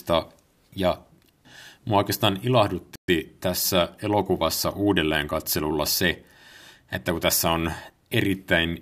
ja mua oikeastaan ilahdutti tässä elokuvassa uudelleen katselulla se, että kun tässä on erittäin